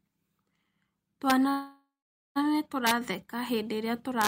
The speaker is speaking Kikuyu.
Twana nĩtũratheka hĩndĩ ĩrĩa